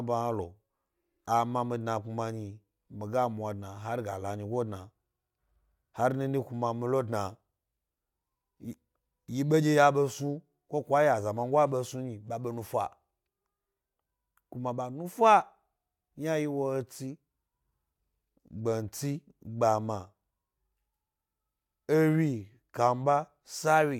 e ba hna lo, a ma mi dna kuma nyi mmi ga mwa dna herga lo nyigo dna. Yibe nɗye yaɓe snu ko kway a zamango aɓe snu ko kway a zamango aɓe snu nyi, ɓa ɓe nu fa, kuma ɓa nu fa, yna ayi wo etsi gbontsi, gbanma, ewyi, kamba, sawyi